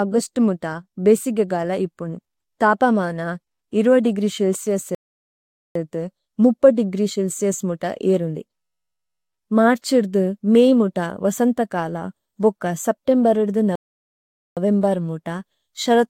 August മുത ബേസിഗേ ഗാല ഇപുനു। ഇര്വ ദിഗ്രി ശേല്സേഅസ് ഇദ്ദു, മുപ്പ ദിഗ്രി ശേല്സേഅസ് മുത ഏരുനു। മര്ഛ് ഇദ്ദു മേഇ മുത വസന്ത കാല। ഭുക്ക സേപ്തേമ്ബേര് ഇദ്ദു നോവേമ്ബരു മുത ശരഥ്